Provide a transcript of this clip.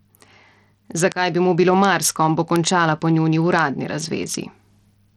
Zakaj bi mu bilo mar, s kom bo končala po njuni uradni razvezi?